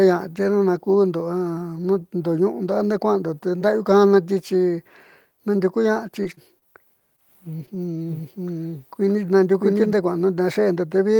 te nuja kuundo a ndoonu'undo a naa kua'ando ten da'ayuukaanatixi naandiuu kuna'ati naantiukuti nde'e kua'ando naaxe'endo te vi